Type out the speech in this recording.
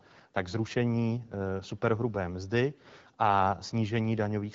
tak zrušení uh, superhrubé mzdy, a snížení daňových